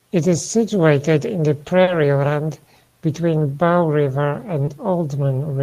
It is situated in the prairie land between Bow River and Oldman